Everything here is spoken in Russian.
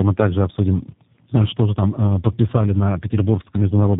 мы также обсудим э, что же там э, подписали на Петербургском международном